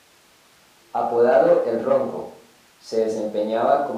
Apodado el "Ronco", se desempeñaba como